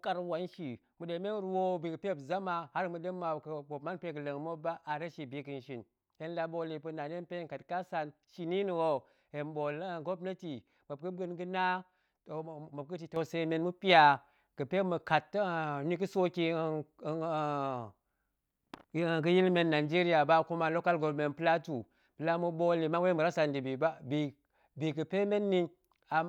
kaiwance ma̱ɗem men ruwo bi ga̱pe muop zama har ma̱ɗem ma muop man pe ga̱leng ba, a reshi biga̱ nshin, hen ɗen la bool yi pa̱naan wanpe hen kat kasan shini nna ho hen ɓool gwopneti, muop ga̱ ɓuen ga̱na, muop ga̱j touseyi men ma̱pya ga̱pe ma̱kat ni ga̱ soki ga̱yil men wanjeriya ba, kuma local government plateau ma̱ɗe la ma̱ɓool yi man ma̱rasa nda̱bi ba, bi bi ga̱pe men nni